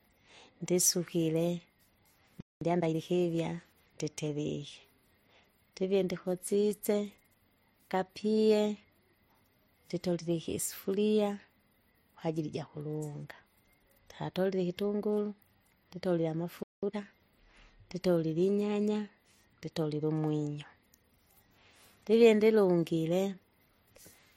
ndisukile, ndyandaile ikivya, nditerike. Ndivie ndikositse, kapie, nditolile ihi isufuria, kwajili jakulunga, tatorie ikitunguru, titorie amafuta, titolie inyanya, titolie umwinyo. Ndilie ndilungile,